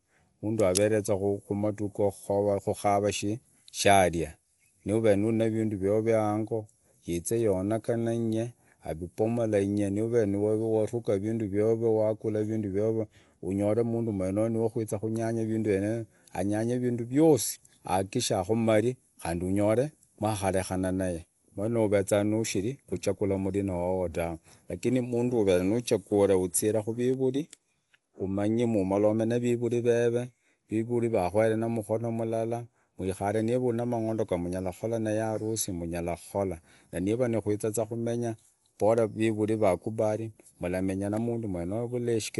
umunda avere zaa kumaduka kukava shindu sharia, noremu nevindo vivyo vya hango, ize yonagonye, aripomolanye nore niwatuga evindu vyovyo unyore mundu weneyo niwokuza kunyanya evindo vyenivyo, anyanye evindu vyosi, ahakikishe akumari, khandi unyore mwakarekana naye, henayo ureza nushiri kuchagula umurina wowo dawe. Lakini mundu woveya nuchaguri, uzira kuvivuri, umonyi amoloma na ariruri rere, avivuri rakohe numukono mulala, wikare niva oveye, namang'ondo yamanyala kokola naye harusi, mnyala kokhola na niva nukuiza komenya bora avivuri vakubali marumenya numundu oyo vulai shigira